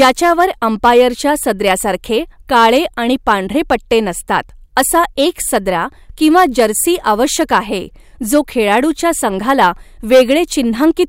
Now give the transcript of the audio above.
ज्याच्यावर अंपायरच्या सदऱ्यासारखे काळे आणि पांढरे पट्टे नसतात असा एक सदरा किंवा जर्सी आवश्यक आहे, जो खेळाडूच्या संघाला वेगळे चिन्हांकित